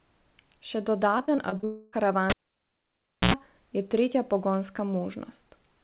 Še dodaten adut karavanskega je tretja pogonska možnost.